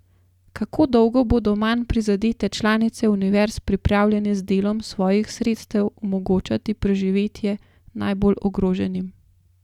Kako dolgo bodo manj prizadete članice univerz pripravljene z delom svojih sredstev omogočati preživetje najbolj ogroženim?